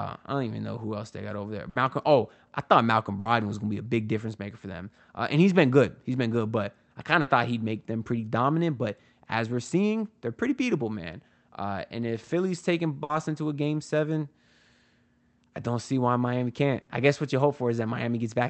I don't even know who else they got over there. Malcolm. Oh, I thought Malcolm Brogdon was going to be a big difference maker for them, uh, and he's been good. He's been good, but I kind of thought he'd make them pretty dominant. But as we're seeing, they're pretty beatable, man. Uh, and if Philly's taking Boston to a game seven, I don't see why Miami can't. I guess what you hope for is that Miami gets back